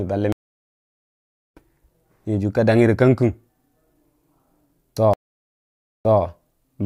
niyeyiiyu ka danngi rə kan king